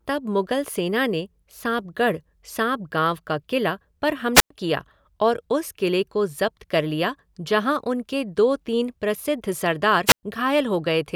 तब मुगल सेना ने सांपगढ़ सांपगांव का किला पर हमला किया और उस किले को जब्त कर लिया जहां उनके दो तीन प्रसिद्ध सरदार घायल हो गए